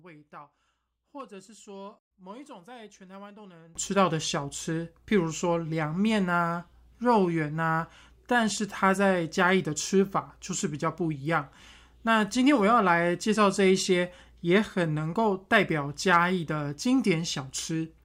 味道，或者是说某一种在全台湾都能吃到的小吃，譬如说凉面啊、肉圆啊。但是它在嘉义的吃法就是比较不一样。那今天我要来介绍这一些，也很能够代表嘉义的经典小吃。